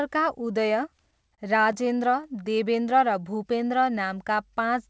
उदय, राजेन्द्र, देबेन्द्र र भूपेन्द्र नामका पाँच